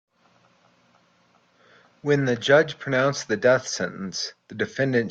When the judge pronounced the death sentence, the defendant